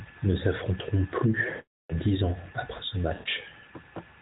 ne s'affronteront plus dix ans après ce match.